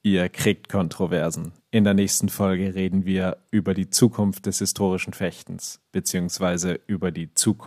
ihr kriegt Kontroversen. In der nächsten Folge reden wir über die Zukunft des historischen Fechtens, beziehungsweise über die Zukunft